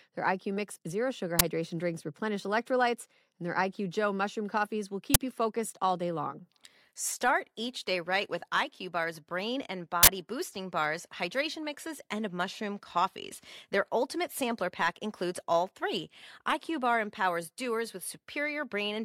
Their IQ Mix zero sugar hydration drinks replenish electrolytes and their IQ Joe mushroom coffees will keep you focused all day long. Start each day right with IQ bars, brain and body boosting bars, hydration mixes, and mushroom coffees. Their ultimate sampler pack includes all three. IQ bar empowers doers with superior brain and